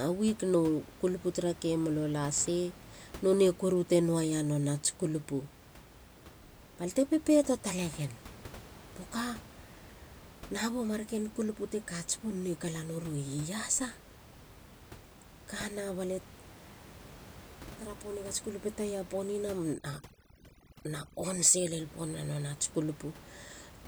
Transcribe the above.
wik no kulupu tara kei molo. lasei. nonei koru te nua ia nonats kulupu balte pepeto talegen. boka? Naha bo marken kulupu te kats pon ne kalanu rue i iasa? Kana. balie tara ponigats kulupu taia ponina mena on sei lel pona nonats kulupu.